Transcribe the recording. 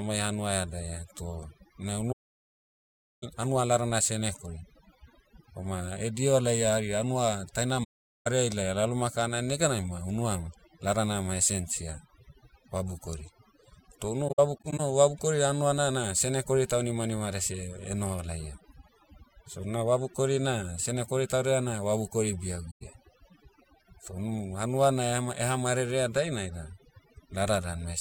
amai hanua aea daea toh, na unuam- hanua ladana senekori. Toma diho laia hari hanua tainama vareai laia laloma kanai neganai ma unuam, ladana ma sensia, vabukori. Toh unu vabu- unu vabukori hanuana na senekori taunimanimadia seh noho laiam. So na vabukori na senekori taudia na vabukori biagudia. Toh nu, hanua na eha- eha marerea dainai da, lada dan ma